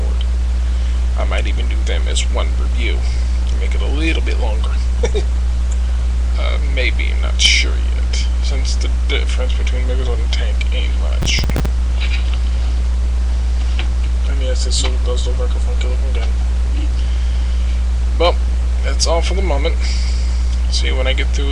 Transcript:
I might even do them as one review to make it a little bit longer. uh, maybe, I'm not sure yet, since the difference between Megazord and tank ain't much. And yes, it sort of does look like a funky looking gun. Well, that's all for the moment. See when I get through